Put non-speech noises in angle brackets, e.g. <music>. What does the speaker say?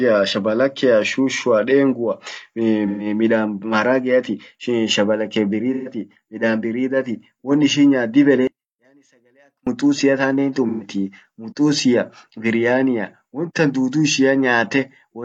shabalakea, shushua, dengua, <hesitation> midan marageati, shabalake biridhati ,won ishin nyaat dib ede nyaani sagale ak mutusia tannen hintumieti mutusia, biryania, won tan dudu ishia nyaate won